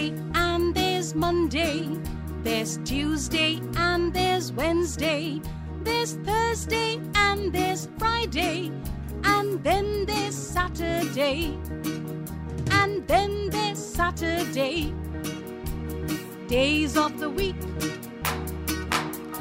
and there's Monday. There's Tuesday and there's Wednesday. There's Thursday and there's Friday. And then there's Saturday. And then there's Saturday. Days of the week.